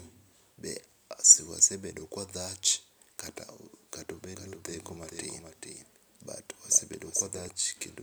be wasebedo kwadhach kata obedo ni otheko matin, but wasebedo kwadhacg kendo